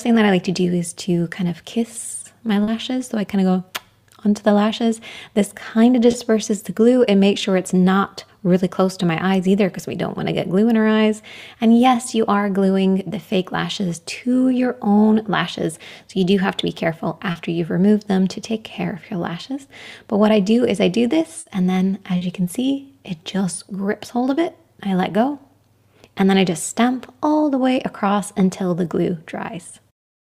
thing that I like to do is to kind of kiss my lashes, so I kind of go onto the lashes. This kind of disperses the glue and makes sure it's not really close to my eyes either because we don't want to get glue in our eyes. And yes, you are gluing the fake lashes to your own lashes. So you do have to be careful after you've removed them to take care of your lashes. But what I do is I do this and then as you can see, it just grips hold of it. I let go and then I just stamp all the way across until the glue dries.